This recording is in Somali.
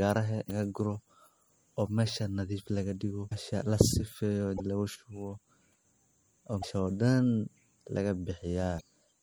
laga guro, waxay fududeeyaan shaqada beeraleyda, waxayna yaraynayaan waqtiga iyo la galinayo hawsha goosashada. Tusaale maqasta waxaa